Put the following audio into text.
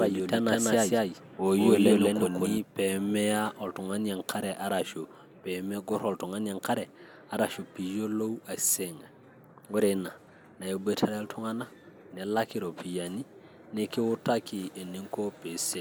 otayiolito ena siai oyiolo enikuni peemeya oltung'ani enkare arashu peemegorr oltung'ani enkare, arashu piiyiolou aaising'a ore ina naa iboitare iltung'anak nilak iropiyiani nikiutaki eninko piisi.